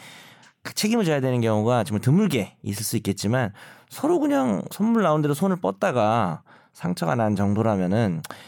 그 책임을 져야 되는 경우가 정말 드물게 있을 수 있겠지만 서로 그냥 선물 나온 대로 손을 뻗다가 상처가 난 정도라면은